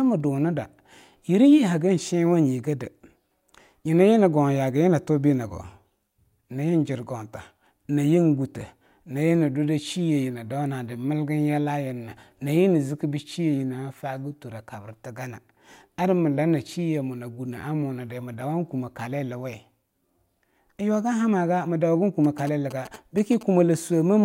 mii dunida yireyi hagin shinwa nyi geneh nyina yii ani gauya nyina eing nii turbenigoh nyna eang jirgohta, nyina yeang gutteh nyina yeang hani we sheyeyna a daunada eing millgin yala yinana nyina yi ni ziki buh sheayeh naa fagi ture kabritigana armii dhana sheayeh muna guenaa munadi mii dawa kumeh kali liwa? a yuwagan hamaga mii dawah kumeh kaliliga beaki kumeh le swoe